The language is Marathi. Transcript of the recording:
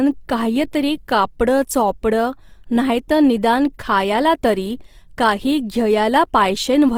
काह्यतरी कापडंचॉपडं नाह्यतं निदान खायाला तरी काही घ्ययाला पायशेन